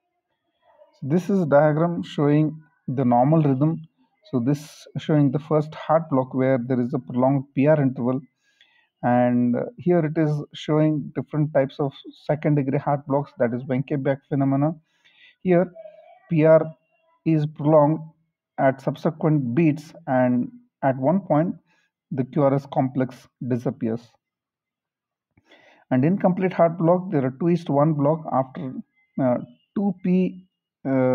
So this is diagram showing the normal rhythm. So this showing the first heart block where there is a prolonged PR interval and here it is showing different types of second degree heart blocks that is Wenckebach phenomena. Here PR is prolonged at subsequent beats and at one point the QRS complex disappears. And in complete heart block there are 2 is to 1 block after uh, 2p uh,